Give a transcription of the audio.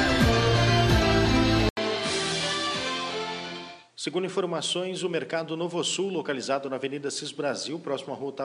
Segundo informações, o mercado Novo Sul, localizado na Avenida Cis Brasil, próximo à Rua